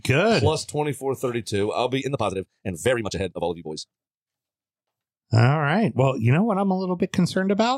good. Plus 24 32. I'll be in the positive and very much ahead of all of you boys. All right. Well, you know what I'm a little bit concerned about?